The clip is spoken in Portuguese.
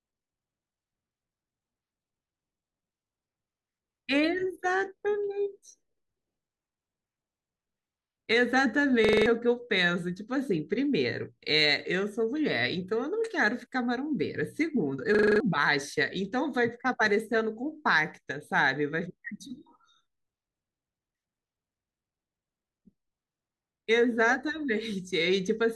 Exatamente. Exatamente é o que eu penso. Tipo assim, primeiro, é, eu sou mulher, então eu não quero ficar marombeira. Segundo, eu baixa, então vai ficar parecendo compacta, sabe? Vai ficar tipo, Exatamente. E tipo